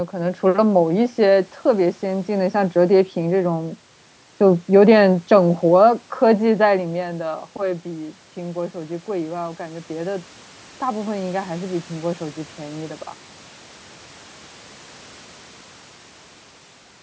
可能除了某一些特别先进的，像折叠屏这种，就有点整活科技在里面的，会比苹果手机贵以外，我感觉别的大部分应该还是比苹果手机便宜的吧。